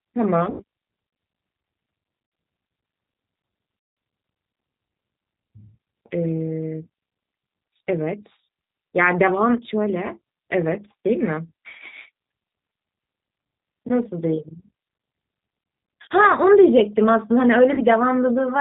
Tamam. Ee, evet. Yani devam şöyle. Evet, değil mi? Nasıl değil? Ha onu diyecektim aslında. Hani öyle devamlılığı var